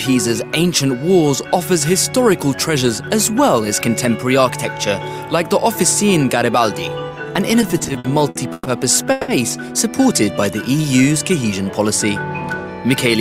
Pisa's ancient walls offers historical treasures as well as contemporary architecture, like the Officine Garibaldi, an innovative multi-purpose space supported by the EU's cohesion policy. Michele